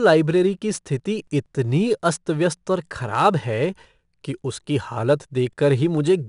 library की स्थिति इतनी अस्त व्यस्त और खराब है कि उसकी हालत देख कर ही मुझे